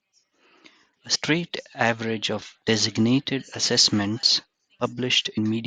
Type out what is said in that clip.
A straight average of designated assessments published in media